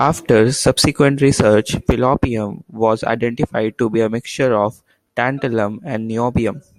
After subsequent research pelopium was identified to be a mixture of tantalum and niobium.